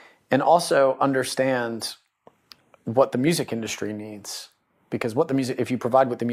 and also understand what the music industry needs because what the music if you provide what the